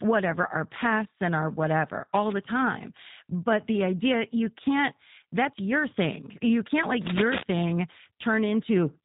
whatever, our pasts and our whatever, all the time. But the idea you can't, that's your thing. You can't let your thing turn into